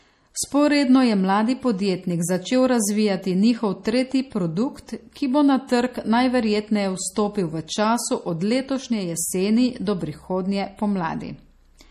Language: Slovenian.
Vzporedno je mladi podjetnik začel razvijati njihov tretji produkt, ki bo na trg najverjetneje vstopil v času od letošnje jeseni do prihodnje pomladi.